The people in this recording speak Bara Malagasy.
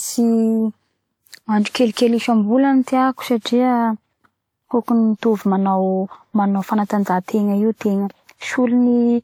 andro kelikely isambola tiako satria hokany mitovy manao manao fanatanjahategna io tegna solony